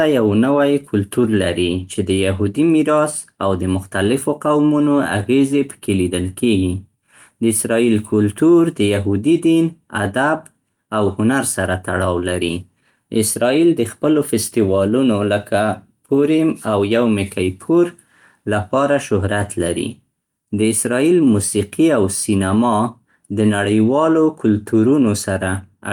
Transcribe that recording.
او نوی کلتور لري چې د یهودي میراث او د مختلفو قومونو اغیزې پکې ليدل کېږي. د اسرائیل کلتور د یهودي دین، ادب، او هنر سره تړاو لري. اسرائیل د خپلو فستیوالونو لکه پوریم او یوم کیپور لپاره شهرت لري. د اسرائیل موسیقي او سینما د نړیوالو کلتورونو سره